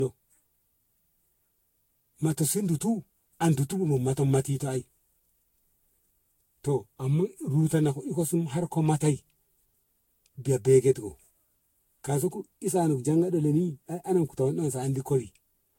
mato si ditu si ditu bu mato maton duta ai to amma ruta koika sun harko matei biya beget ko kaso ku isa no janga dole ni ana ku an wante anan kori